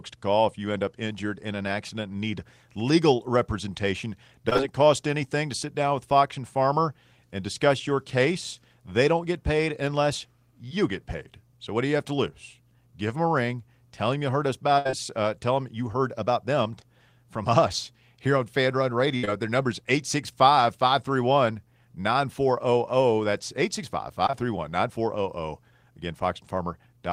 to call if you end up injured in an accident and need legal representation. Doesn't cost anything to sit down with Fox and Farmer and discuss your case. They don't get paid unless you get paid. So what do you have to lose? Give them a ring. Tell them you heard us about us. Uh, tell them you heard about them from us here on Fan Run Radio. Their number is 865 531 9400. That's 865 531 9400. Again, Fox and Farmer